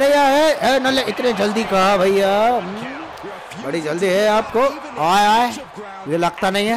नहीं आया नल्ले इतने जल्दी कहा भैया हम्म। बड़ी जल्दी है आपको आए आए मुझे लगता नहीं है